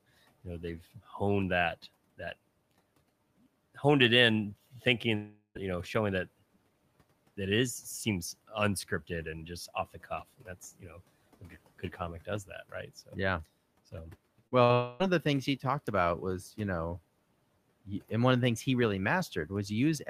you know, they've honed that that honed it in, thinking you know, showing that that is seems unscripted and just off the cuff, and that's you know, a good comic does that, right? So yeah, so. Well, of the things he talked about was, you know, and one of the things he really mastered was use